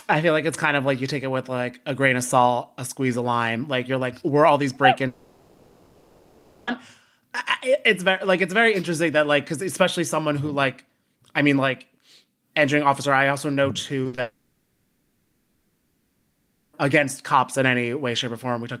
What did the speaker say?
I feel like it's kind of like you take it with like a grain of salt, a squeeze of lime. Like you're like, were all these break-ins I, it's very like it's very interesting that like because especially someone who like, I mean like, entering officer. I also know too that against cops in any way, shape, or form. We talk